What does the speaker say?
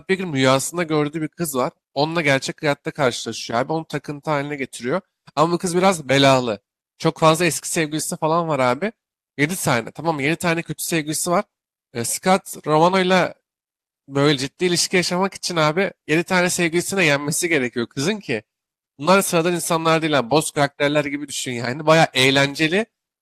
Pilgrim rüyasında gördüğü bir kız var. Onunla gerçek hayatta karşılaşıyor abi. Onu takıntı haline getiriyor. Ama bu kız biraz belalı. Çok fazla eski sevgilisi falan var abi. 7 tane. Tamam mı? yedi tane kötü sevgilisi var. E, Scott Romano'yla böyle ciddi ilişki yaşamak için abi 7 tane sevgilisine yenmesi gerekiyor kızın ki. Bunlar sıradan insanlar değil. Boz karakterler gibi düşün yani. Baya eğlenceli